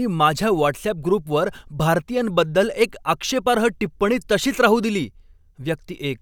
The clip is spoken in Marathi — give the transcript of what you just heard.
माझ्या व्हॉट्सअॅप ग्रुपवर भारतीयांबद्दल एक आक्षेपार्ह टिप्पणी तशीच राहू दिली. व्यक्ती एक